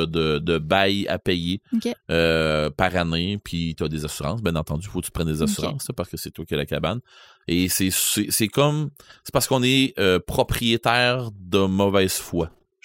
de, bail à payer euh, par année, puis tu as des assurances, bien entendu, faut que tu prennes des assurances, parce que c'est toi qui as la cabane. Et c'est comme... C'est parce qu'on est euh, propriétaire de mauvaise foi.